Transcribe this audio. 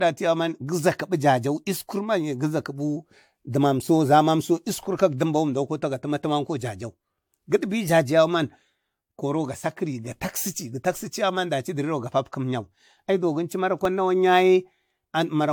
tachi yauman gəza gə kəba jajau, uskur manye gu zakubu gumam so zamzam kak dumbawu əmdau kotagatu ma jajau. Gaɗbu jajau yauman koro ga sakari ga taksikchi yauman daci dak koro gə taksək əmnyau. Ai duwo gincu marakwau nawan yaye